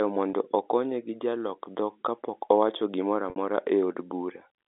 mondo okonye gi jalok dhok kapok owacho gimoro amora e od bura.